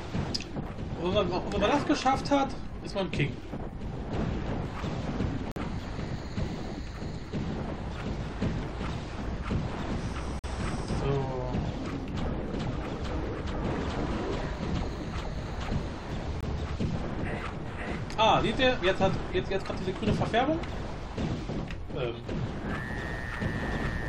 Und wenn man, wenn man das geschafft hat, ist man King. Ah, seht ihr? Jetzt hat jetzt, jetzt kommt diese grüne Verfärbung. Ähm,